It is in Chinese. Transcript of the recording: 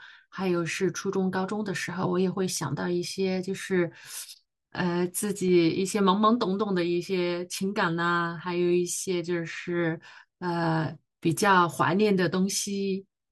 还有是初中、高中的时候，我也会想到一些就是，呃，自己一些懵懵懂懂的一些情感呐、还有一些就是呃比较怀念的东西，